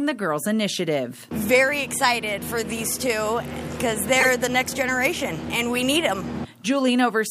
the girls' initiative. Very excited for these two because they're the next generation and we need them. Julian oversees